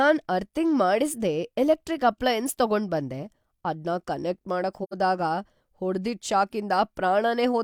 ನಾನ್ earthing ಮಾಡಿಸ್ದೇ electric appliances ತಗೊಂಡ್ಬಂದೆ, ಅದ್ನ ಕನೆಕ್ಟ್ ಮಾಡಕ್‌ ಹೋದಾಗ್‌ ಹೊಡ್ದಿದ್ ಷಾಕಿಂದ ಪ್ರಾಣನೇ